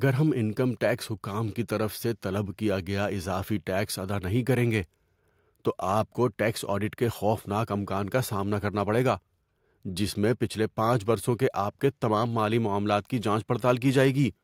اگر ہم income tax حکام کی طرف سے طلب کیا گیا اضافی ٹیکس ادا نہیں کریں گے تو آپ کو ٹیکس آڈٹ کے خوفناک امکان کا سامنا کرنا پڑے گا، جس میں پچھلے پانچ برسوں کے آپ کے تمام مالی معاملات کی جانچ پڑتال کی جائے گی۔